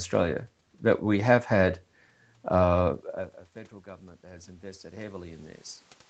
Australia that we have had uh, a, a, federal government that has invested heavily in this.